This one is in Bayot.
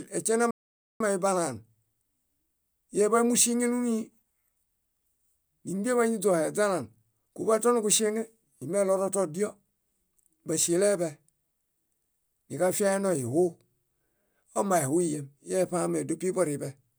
eśenamay, balaan íeḃamuŝieñelunii. Nímbiebañi źohe, źalã kuḃatoniġuŝieŋe, imeɭoro todio: báŝeleeḃe. Niġafianoihu, omaehuiyem, ieṗaame dépi boriḃe,